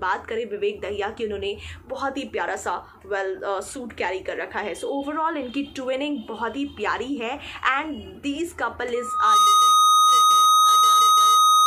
बात करें विवेक दहिया की उन्होंने बहुत ही प्यारा सा वेल सूट कैरी कर रखा है सो so, ओवरऑल इनकी ट्विनिंग बहुत ही प्यारी है and these couple is are looking pretty adorable